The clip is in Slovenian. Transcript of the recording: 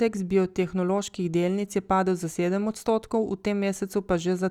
Indeks biotehnoloških delnic je padel za sedem odstotkov, v tem mesecu pa že za